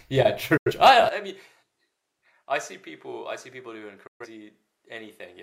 yeah, true. I, I mean, I see people. I see people doing crazy anything. You